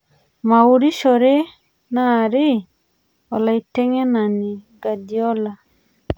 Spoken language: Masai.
meurishore naari olaiteng'enani gadiola